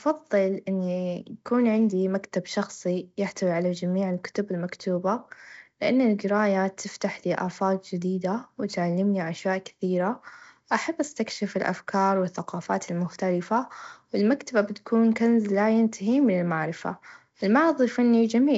أفظل إن يكون عندي مكتب شخصي يحتوي على چميع الكتي المكتوبه لإن القرايه تفتحلي آفاق چديده و تعلمني أشياء كثيره أحب أستكشف الأفكار و الثقافات المختلفه المكتبه بتكون كنز لا ينتهي من المعرفه المعرظ الفني چميل